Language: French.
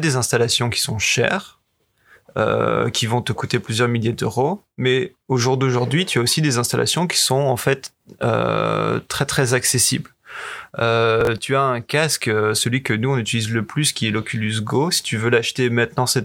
des installations qui sont chères, euh, qui vont te coûter plusieurs milliers d'euros. Mais au jour d'aujourd'hui, tu as aussi des installations qui sont en fait euh, très très accessibles. Euh, tu as un casque, celui que nous on utilise le plus, qui est l'Oculus Go. Si tu veux l'acheter maintenant cet